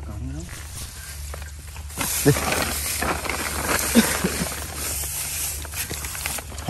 hai